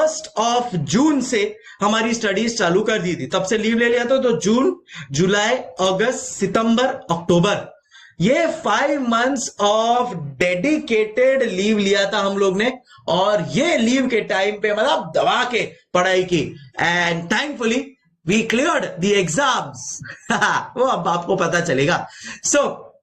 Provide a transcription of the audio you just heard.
first of June से हमारी studies चालू कर दी थी तब से लीव ले लिया था तो जून जुलाई अगस्त सितंबर अक्टूबर ये five months of dedicated leave लिया था हम लोग ने और ये लीव के टाइम पे मतलब दबा के पढ़ाई की and thankfully we clear the exams वो अब आपको पता चलेगा सो so,